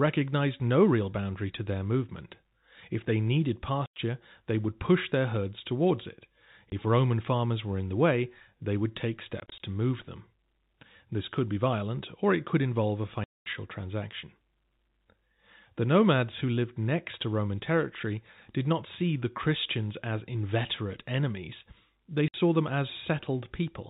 recognized no real boundary to their movement. If they needed pasture, they would push their herds towards it. If Roman farmers were in the way, they would take steps to move them. This could be violent, or it could involve a financial transaction. The nomads who lived next to Roman territory did not see the Christians as inveterate enemies. They saw them as settled people